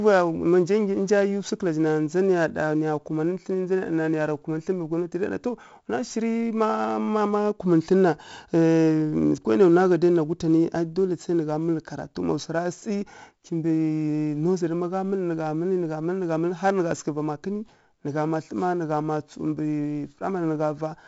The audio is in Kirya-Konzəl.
ntuvaya rǝ nja yiw swu kǝla zhi na ndza nǝya ɗa nǝya kumanǝ thlǝn rǝ? To wana shirǝ ma kumǝ thlǝn na nkwai nǝya nwa gha dai na gutanǝ aˈi dolai sai nǝ gha mǝlǝ karatu kimbǝ nursary nǝ gha mǝlǝ, nǝ gha mǝlǝ, nǝ gha mǝlǝ harǝ nǝ gha sǝghǝ va makǝnǝ nǝ gha mma, nǝ gha mma thlǝ má nǝ gha ma tsǝw mbǝ primary nǝ gha va